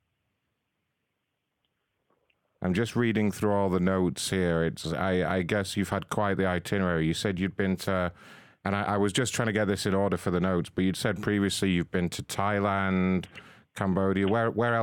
I'm just reading through all the notes here. It's I, I guess you've had quite the itinerary. You said you'd been to, and I, I was just trying to get this in order for the notes. But you'd said previously you've been to Thailand, Cambodia. Where where